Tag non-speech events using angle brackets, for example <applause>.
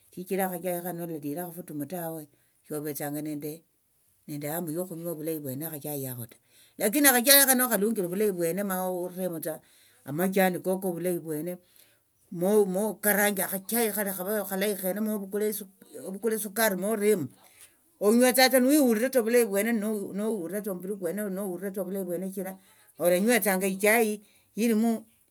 shichira akhachai khano nolalire akhafutumu tawe shovetsanga nende ehamu yokhulia ovulayi vwene akhachai akho ta lakini akhachai hakho nokhalunjire vulayi vwene ma uremotsa amachani koko ovulayi vwene mokaranje akhachai khalia khave akhalayi khene ma ovukule esukari moremu onywetsatsa niwihuliratsa ovulayi vwene <hesitation> nohuliratsa omumbiri kwene nohuliratsa ovulayi vwene shichira olanywetsanga ichai ilimu